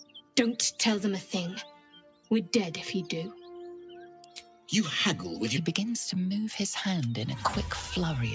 Don't tell them a thing. We're dead if you do. You haggle with He begins to move his hand in a quick flurry